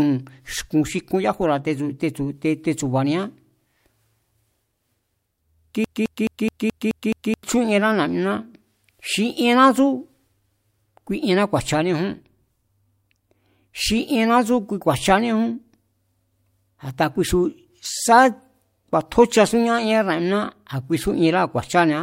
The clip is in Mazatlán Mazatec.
xku̱n xi jkun yajura̱ tetsu̱ba̱nián, titsú ienrá na̱'miná xi ienná tsú kui ienná ku̱a̱jchaníjún, xi ienná tsú kui ku̱a̱jchaníjún, a̱ta kui xu, sá ku̱a̱tjóchasúñá ienrá na̱'miná, a̱ kuisú ienrába̱ ku̱a̱jchaniá